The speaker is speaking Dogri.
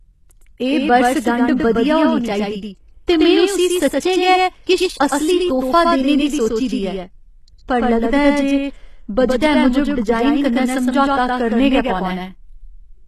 एह् बरसगंढ बधिया होनी चाहिदी ते में उस्सी सच्चें गै किश असली तोह्फा देने दी सोची दी ऐ। पर लगदा ऐ जे बजटै मूजब डिजाइन कन्नै समझौता करने गै पौना ऐ।